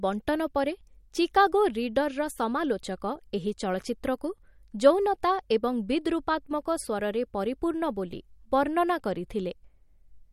ବଣ୍ଟନ ପରେ ଚିକାଗୋ ରିଡରର ସମାଲୋଚକ ଏହି ଚଳଚ୍ଚିତ୍ରକୁ 'ଯୌନତା ଏବଂ ବିଦ୍ରୂପାତ୍ମକ ସ୍ଵରରେ ପରିପୂର୍ଣ୍ଣ' ବୋଲି ବର୍ଣ୍ଣନା କରିଥିଲେ ।